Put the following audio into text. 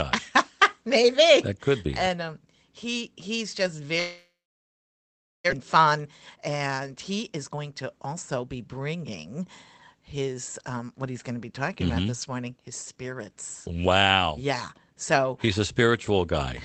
Scotch. maybe that could be. And um, he he's just very and fun, and he is going to also be bringing his um, what he's going to be talking mm-hmm. about this morning. His spirits. Wow. Yeah. So he's a spiritual guy.